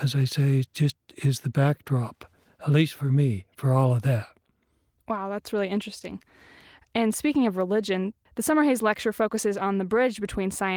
as I say, just is the backdrop, at least for me, for all of that. Wow, that's really interesting. And speaking of religion, the Summerhays lecture focuses on the bridge between science